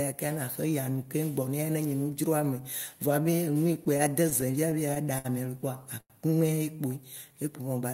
ŋɖe ne axɔ ya nu keŋgbɔ, ne ya ne nye nudzroame. Vɔa abe nu yi kpoa de ze via abe yea ɖa me lo kpoa akumea ye. Ye kpo me gba